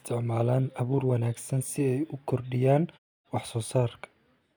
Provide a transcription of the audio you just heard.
isticmaalaan abuur wanaagsan si ay u kordhiyaan wax soo saarka.